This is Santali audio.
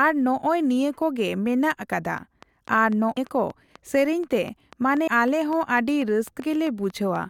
ᱟᱨ ᱱᱚᱜᱼᱚᱭ ᱱᱤᱭᱟᱹᱠᱚᱜᱮ ᱢᱮᱱᱟᱜ ᱠᱟᱫᱟ᱾ ᱟᱨ ᱱᱚᱜᱼᱚᱭ ᱠᱚ ᱥᱮᱨᱮᱧ ᱛᱮ ᱢᱟᱱᱮ ᱟᱞᱮ ᱦᱚᱸ ᱟᱹᱰᱤ ᱨᱟᱹᱥᱠᱟᱹ ᱜᱮᱞᱮ ᱵᱩᱡᱷᱟᱹᱣᱟ,